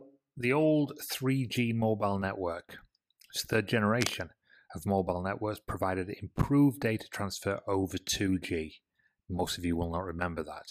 the old 3G mobile network, its third generation of mobile networks, provided improved data transfer over 2G. Most of you will not remember that.